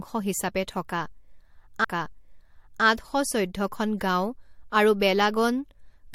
অংশ হিচাপে থকা আঠ শ চৈধ্য খন গাঁও, আৰু বেলাগন,